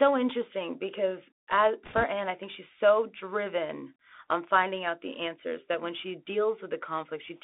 so interesting because as, for Anne, I think she's so driven on finding out the answers that when she deals with the conflict, she